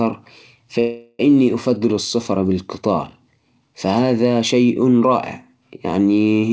في اي مكان يعجبك كمان السفر بالسيارة